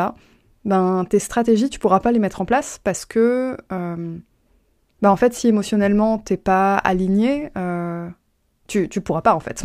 pas, ben tes stratégies, tu pourras pas les mettre en place parce que euh, bah en fait, si émotionnellement t'es pas aligné, euh, tu, tu pourras pas en fait.